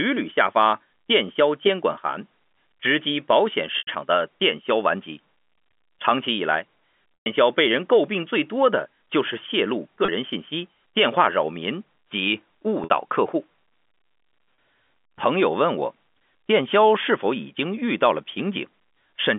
屡下发电销监管函，直击保险市场的电销顽疾。长期以来，电销被人诟病最多的就是泄露个人信息、电话扰民及误导客户。朋友问我，电销是否已经遇到了瓶颈？甚